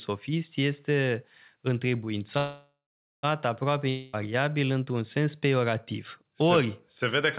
sofist este întrebuințat aproape invariabil într-un sens peiorativ. Ori, se, se vede că